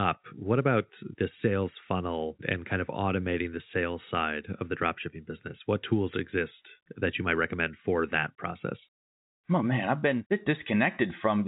up. What about the sales funnel and kind of automating the sales side of the dropshipping business? What tools exist that you might recommend for that process? Oh man, I've been a bit disconnected from